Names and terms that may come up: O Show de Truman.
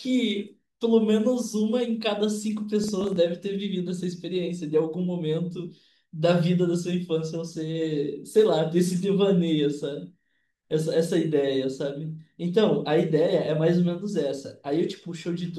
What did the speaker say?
que pelo menos uma em cada cinco pessoas deve ter vivido essa experiência de algum momento da vida da sua infância, você, sei lá, ter esse devaneio, sabe? Essa, essa ideia, sabe? Então, a ideia é mais ou menos essa. Aí, eu, tipo, o show de